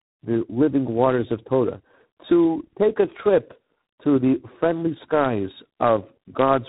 the living waters of Torah, to take a trip to the friendly skies of God's